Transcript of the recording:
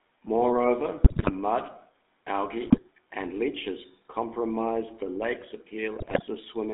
Moreover, the mud, algae, and leeches compromised the lake's appeal as a swimming